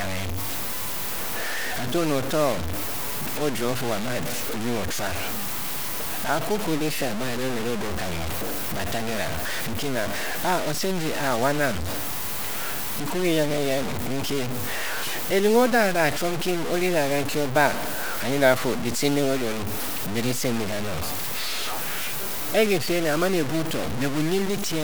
kuyanghe ka to one oto, o juo o fu wo a-mu a-rung ochuab a kwu okwu difyi a ba, a-ryi oned o be okam o a ta kira nkina, otcin ji, aa wan na, kikwu kiyanghe eyan nki kin, kirenghe o da ra chiom kin, o ri ra kanki o-ba a-nyide a fu kitce ndi dirun ndi ditce ndi anong ee ki fii ene a man e-buu to ne bunyindyitiem